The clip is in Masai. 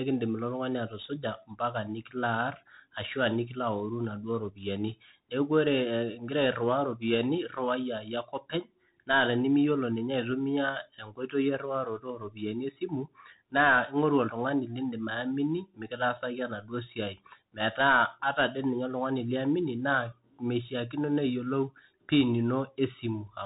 ekidim oltungani atusuja mpaka nikilo aar. mpaka nikilo aoru inaduoo ropiyiani. neeeku ore igira airiwaa iropiyiani oriwai aa iyie ake openy naa tenimiyiolo ninye aitumia enkoitoi enkiriwarotoo oo ropiyiani esimu naa, ingoru oltungani losim ayamini. mikitaasaki, enaduoo siai metaa ataa oltungani liamini. naa mishaakino neyiolou pin ino, esimu